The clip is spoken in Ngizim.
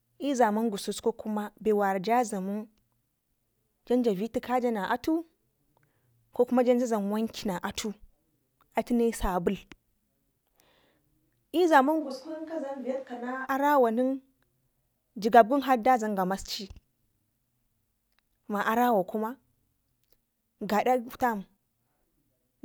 i'zaman gususku ko kuma bewanaja dlamo janja viyyi tikka jana atu kokuma janja dlam wanki na atu atume sabul, i'zaman gusku inka dlam viyyad tikka na arawa nen jigab wun har da dlam gamasci ma arawa kuma gadda tam